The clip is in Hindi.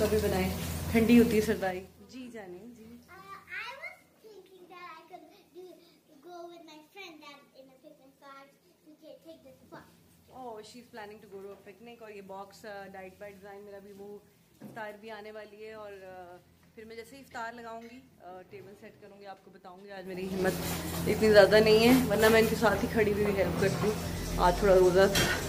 चौबी बनाए ठंडी होती है सरदाई जी जाने जी picnic oh she is planning to go to a picnic और ये बॉक्स डाइट बाई डिजाइन मेरा भी वो इफ्तार भी आने वाली है और uh, फिर मैं जैसे ही इफ्तार लगाऊंगी टेबल uh, सेट करूंगी आपको बताऊंगी आज मेरी हिम्मत इतनी ज़्यादा नहीं है वरना मैं इनके साथ ही खड़ी हुई हेल्प करती हूँ आज थोड़ा रोज़ा